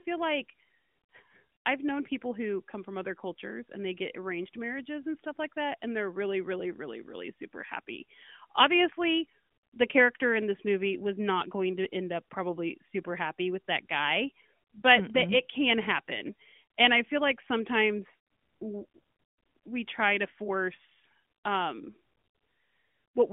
feel like i've known people who come from other cultures and they get arranged marriages and stuff like that and they're really really really really super happy obviously the character in this movie was not going to end up probably super happy with that guy, but that it can happen. And I feel like sometimes w- we try to force um what